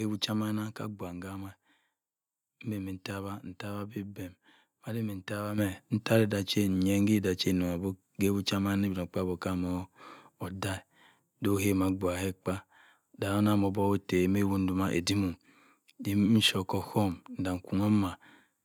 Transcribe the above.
mavinna nka abyubha ngama mẹ ban bi entawar ntawar bii beẹmi madin mẹ tawar mẹ mtawar ka ghen nyan ka ghan nronga bọ mayinna ibinokpuabyi okọmo okaina odara bọ ohawim abgubha ke ekpa da kam obọk ko ta na ewo doma adimoọ immi soọ ko ọhọhum nda k'anyi oma